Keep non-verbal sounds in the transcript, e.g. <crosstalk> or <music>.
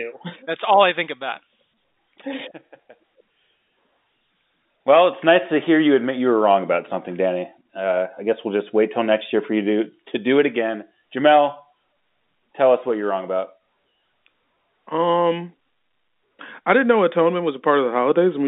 That's all I think about. <laughs> Well, it's nice to hear you admit you were wrong about something, Danny. Uh, I guess we'll just wait till next year for you to to do it again. Jamel, tell us what you're wrong about. Um, I didn't know atonement was a part of the holidays, and we